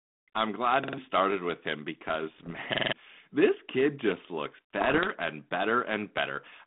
I'm glad you started with him because, man, this kid just looks better and better and better.